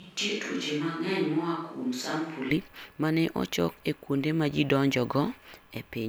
Nitie tuoche mang'eny moa kuom sampuli ma ne ochok e kuonde ma ji donjogo e